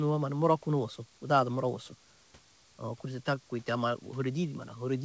čunnuwo mannu muro kunu wosu. Guda-ã du muro wosu. kûrse taa kôi taa ma hûrodi-ĩ di maana-ã, hûrodi-ĩ